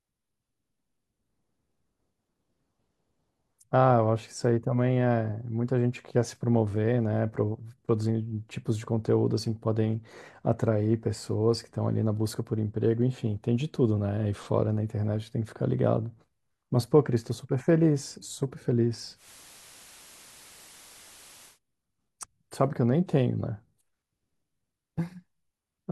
Ah, eu acho que isso aí também é muita gente que quer se promover, né? pro- produzindo tipos de conteúdo assim que podem atrair pessoas que estão ali na busca por emprego, enfim, tem de tudo, né? Aí fora na internet tem que ficar ligado. Mas, pô, Cris, tô super feliz, super feliz. Sabe que eu nem tenho, né?